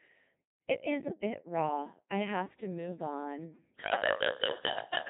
It is a bit raw. I have to move on.